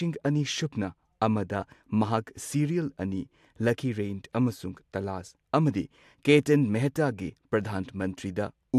ꯑꯅꯤ ꯁꯨꯞꯅ ꯑꯃꯗ ꯃꯍꯥꯛ ꯁꯤꯔꯤꯌꯦꯜ ꯑꯅꯤ, ꯂꯀꯤꯔꯩꯟ ꯑꯃꯁꯨꯡ ꯇꯂꯥꯁ, ꯑꯃꯗꯤ ꯀꯦꯇꯟ ꯃꯦꯍꯇꯥꯒꯤ ꯄ꯭ꯔꯙꯥꯟ ꯃꯟꯇ꯭ꯔꯤꯗ